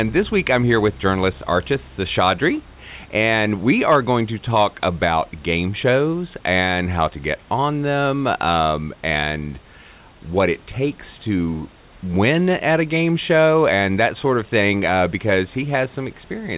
this week I'm here with journalist Archith Seshadri, and we are going to talk about game shows and how to get on them um, and what it takes to win at a game show and that sort of thing uh, because he has some experience